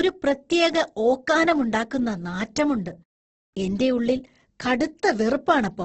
ഒരു പ്രത്യേക ഓക്കാനം ഉണ്ടാക്കുന്ന നാറ്റം ഉണ്ട്, എന്‍റെ ഉള്ളിൽ കടുത്ത വെറുപ്പാണ് അപ്പൊ.